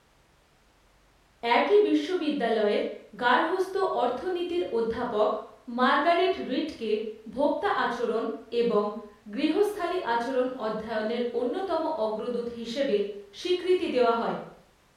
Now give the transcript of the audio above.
একই বিশ্ববিদ্যালয়ের গার্হস্থ্য অর্থনীতির অধ্যাপক মার্গারেট রিডকে ভোক্তা আচরণ এবং গৃহস্থালি আচরণ অধ্যয়নের অন্যতম অগ্রদূত হিসেবে স্বীকৃতি দেওয়া হয়।